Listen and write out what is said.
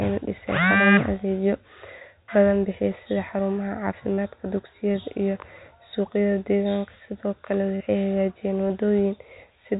dhiseen xarumo adeegyo badan bixiya sida xarumaha caafimaadka dugsiyada iyo suuqyada deegaanka sidoo kale waxay hagaajiyeen wadooyinka si